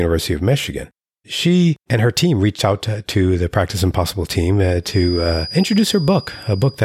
University of Michigan. She and her team reached out to, to the Practice Impossible team uh, to uh, introduce her book, a book